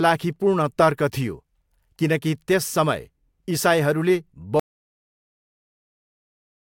चलाखीपूर्ण तर्क थियो, किनकि त्यस समय, इसाईहरूले